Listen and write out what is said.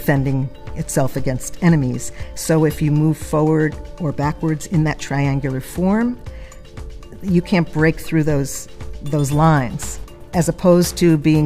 defending itself against enemies. So if you move forward or backwards in that triangular form, you can't break through those those lines as opposed to being